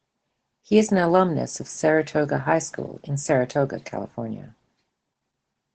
He is an alumnus of Saratoga High School in Saratoga, California.